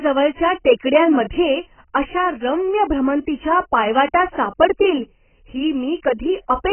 मुंबईजवळच्या टेकड्यांमध्ये अशा रम्य भ्रमंतीच्या पायवाटा सापडतील ही मी कधी